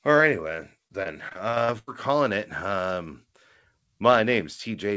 Or anyway, then, uh, if we're calling it, um, my name's TJ